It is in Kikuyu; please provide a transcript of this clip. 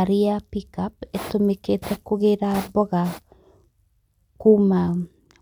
ya pick up ĩtũmĩkĩte kũgĩra mbũga kuma